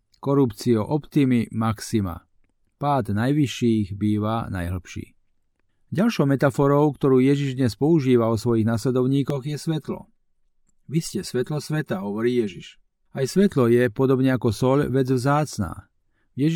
Korupcio optimi maxima. Pád najvyšších býva najhlbší. Ďalšou metaforou, ktorú Ježiš dnes používa o svojich nasledovníkoch, je svetlo. Vy ste svetlo sveta, hovorí Ježiš. Aj svetlo je, podobne ako sol, vec vzácná. V